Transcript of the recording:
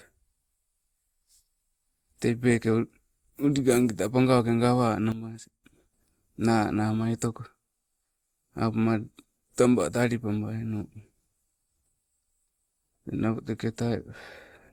teu pekau ulikangketai pagauke gawanamas nanamaitoko apamma taba talipabaino. Enang napo teketai